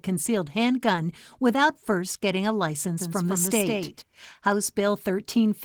concealed handgun without first getting a license from the state. House Bill 1358